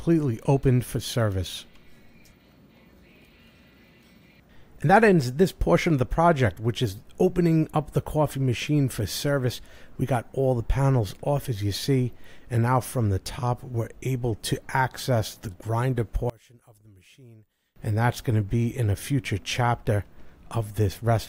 completely opened for service. And that ends this portion of the project, which is opening up the coffee machine for service. We got all the panels off, as you see. And now from the top, we're able to access the grinder portion of the machine. And that's going to be in a future chapter of this